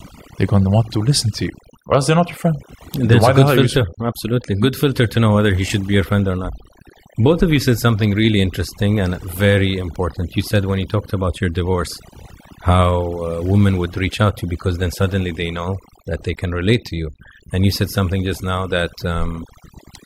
they're gonna want to listen to you, or else they're not your friend. That's there's a good filter, absolutely good filter to know whether he should be your friend or not. Both of you said something really interesting and very important. You said when you talked about your divorce, how women would reach out to you because then suddenly they know that they can relate to you. And you said something just now that um,